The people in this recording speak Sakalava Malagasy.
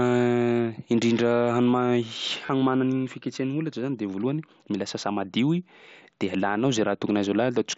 indrindra hanoma hi- hanomana ny fiketreha ny holatsa zany de voalohany: mila sasà madio i, de alanao zay raha tokony azo alà, ataontsika